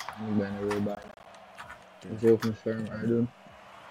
er weer bijna. Ik wil mijn scherm doen.